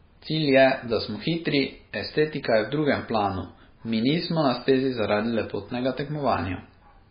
Cilj je, da smo hitri, estetika je v drugem planu, mi nismo na stezi zaradi lepotnega tekmovanja.